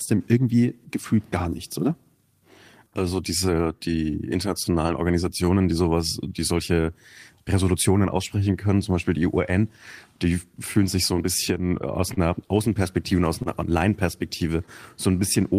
trotzdem irgendwie gefühlt gar nichts, oder? Also diese, die internationalen Organisationen, die sowas, die solche Resolutionen aussprechen können, zum Beispiel die UN, die fühlen sich so ein bisschen aus einer Außenperspektive und aus einer Online-Perspektive so ein bisschen